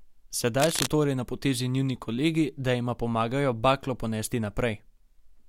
Sedaj so torej na potezi njuni kolegi, da jima pomagajo baklo ponesti naprej.